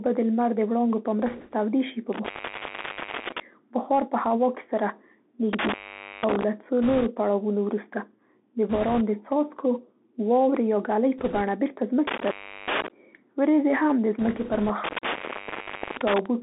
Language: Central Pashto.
اوبه د لمر د وړانګو په مرسته تودې شي په بخار په هوا کې سره نږدې له څو نورو پړاوونو وروسته د باران د څاڅکو، واورې یا ګلۍ په بڼه بېرته ځمکې ورېځې هم د ځمکې پر مخ بوټو